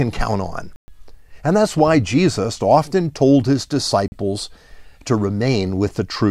can count on. And that's why Jesus often told his disciples to remain with the